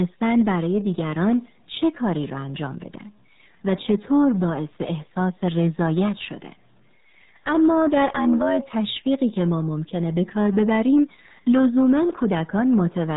تونستن برای دیگران چه کاری را انجام بدن و چطور باعث احساس رضایت شدن. اما در انواع تشویقی که ما ممکنه به کار ببریم لزوما کودکان متوجه